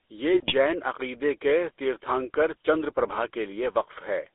یہ جین عقیدے کے تیرتھنکر چندرپربھا کے لیے وقف ہے۔